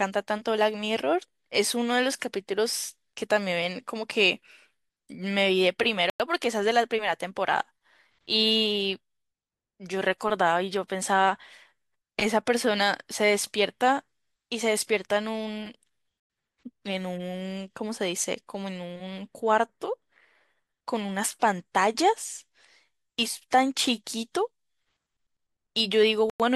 encanta tanto Black Mirror, es uno de los capítulos que también ven como que Me vi de primero porque esa es de la primera temporada. Y yo recordaba y yo pensaba, esa persona se despierta y se despierta en un, en un, ¿cómo se dice? Como en un cuarto con unas pantallas y es tan chiquito. Y yo digo, bueno,